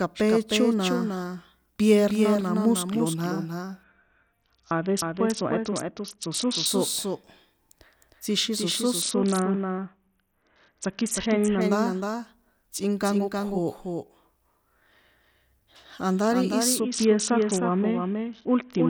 xi̱ka pecho na, pierna na muslo na, a despues tso̱hen tsot tso̱sóso, tsjixin tso̱sóso na tsakitsjeni na tsꞌinka jnko kjo, a̱ndá ri íso piexa xroa mé ultimo